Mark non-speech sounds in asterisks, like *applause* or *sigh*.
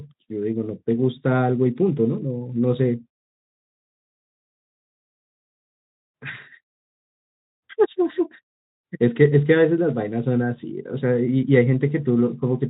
pues, yo digo, no te gusta algo y punto, ¿no? No, no sé. *laughs* Es que, es que a veces las vainas son así, o sea, y, y hay gente que tú, lo- como que